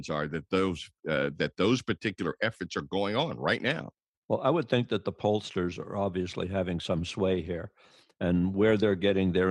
are that those uh, that those particular efforts are going on right now. Well, I would think that the pollsters are obviously having some sway here and where they're getting their